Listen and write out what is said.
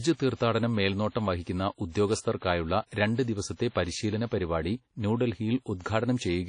തീർത്ഥാടനം മേൽനോട്ടം വഹിക്കുന്ന ഉദ്യോഗസ്ഥർക്കായുള്ള രണ്ട് ദിവസത്തെ പരിശീലന പരിപാടി ന്യൂഡൽഹിയിൽ ഉദ്ഘാടനം